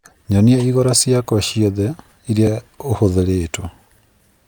Nyonia igora ciakwa ciothe iria ũhũthĩrĩtwo